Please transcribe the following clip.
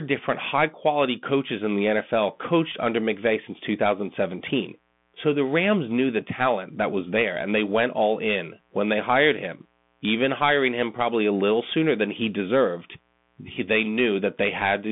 different high quality coaches in the NFL coached under McVay since 2017. So the Rams knew the talent that was there and they went all in when they hired him, even hiring him probably a little sooner than he deserved. They knew that they had to